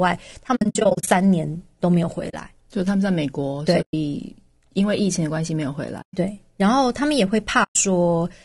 外，他们就三年都没有回来，就他们在美国，所以因为疫情的关系没有回来。对，然后他们也会怕说